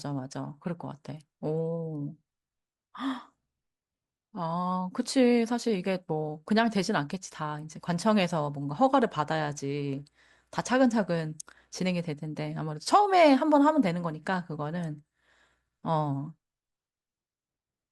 맞아. 그럴 것 같아. 오. 아, 그치. 사실 이게 뭐, 그냥 되진 않겠지. 다 이제 관청에서 뭔가 허가를 받아야지 다 차근차근 진행이 될 텐데. 아무래도 처음에 한 번 하면 되는 거니까, 그거는. 어,